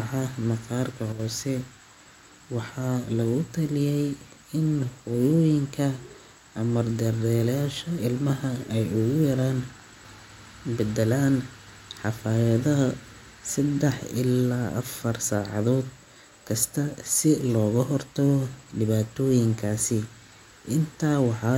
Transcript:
dhaca maqaarka hoose. Waxaa lagu taliyay in quyuuyinka amarda reer Leesho ilmaha ay ugu yaraan. Beddelan xafaayadda saddex illaa afar saacadood kasta si looga hortago dibaddooyinkaasi. Intaa waxaa